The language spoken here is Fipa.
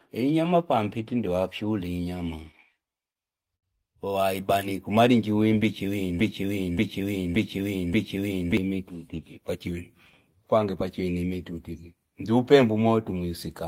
Inyama pampiti ngawafwira inyama waibanika mali ngwimba chiwina imiti pachiwina ngupembe moto mwisika